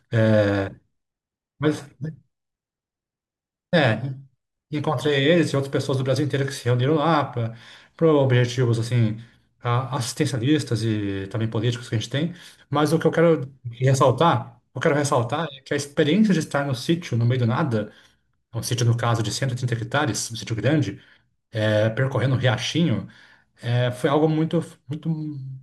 Mas. É, Encontrei eles e outras pessoas do Brasil inteiro que se reuniram lá para objetivos assim a- assistencialistas e também políticos que a gente tem. Mas o que eu quero ressaltar, eu quero ressaltar é que a experiência de estar no sítio, no meio do nada, um sítio no caso de 130 hectares, um sítio grande, é, percorrendo um riachinho, é, foi algo muito muito